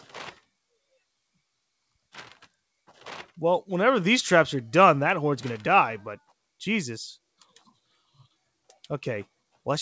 Well, whenever these traps are done, that horde's gonna die, but Jesus. Okay. Let's